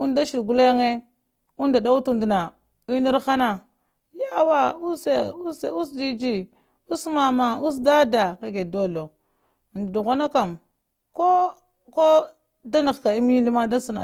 unda shiddi gullen undada dawo tunɗana enna rahana jawa usshe usshe ussjiji uss mama uss ɗada kaggede dothowo undu ɗulana kam koh koh danali aka an milli ma da